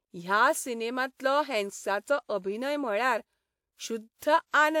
ह्या सिनेमांतलो हॅन्क्सचो अभिनय म्हळ्यार शुद्ध